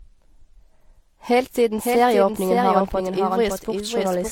Helt siden serieåpningen har han fått ivrige